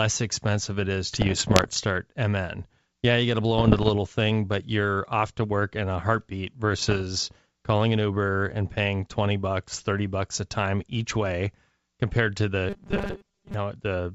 less expensive it is to use Smart Start MN. Yeah, you got to blow into the little thing, but you're off to work in a heartbeat versus calling an Uber and paying 20 bucks, 30 bucks a time each way compared to the the you know the